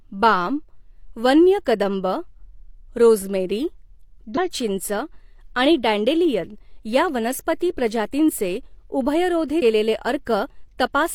balm वन्य कदंब rosemary चिंच आणि डँडेलियन या वनस्पती प्रजातींचे उभयरोधित केलेले अर्क तपासले